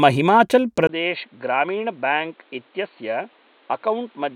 Himachal Pradesh Gramin bank इत्यस्य account